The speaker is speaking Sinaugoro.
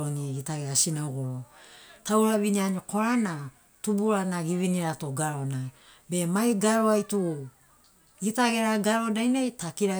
garoni gita gera sinaugoro tauraviniani korana tuburana evinirato garona be mai garoai tu gita gera garo dainai ta kirari